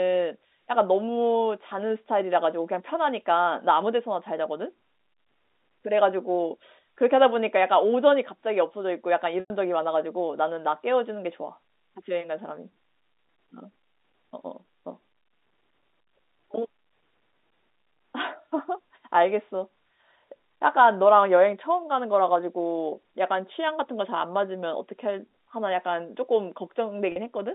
약간 너무 자는 스타일이라 가지고 그냥 편하니까 나 아무 데서나 잘 자거든? 그래가지고 그렇게 하다 보니까 약간 오전이 갑자기 없어져 있고 약간 이런 적이 많아가지고 나는 나 깨워주는 게 좋아. 같이 여행 간 사람이. 어, 어, 어. 응, 알겠어. 약간 너랑 여행 처음 가는 거라 가지고 약간 취향 같은 거 잘 안 맞으면 어떻게 할- 하나 약간 조금 걱정되긴 했거든?